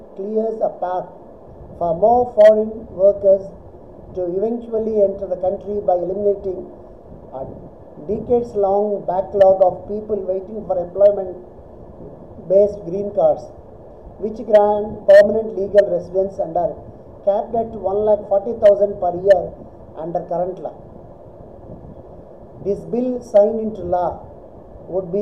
clears a path for more foreign workers to eventually enter the country by eliminating a decades long backlog of people waiting for employment based green cards, which grant permanent legal residence and are capped at 1,40,000 per year under current law. This bill signed into law would be